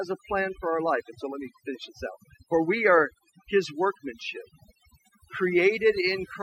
a plan for our life. And so let me finish this out. For we are his workmanship, created in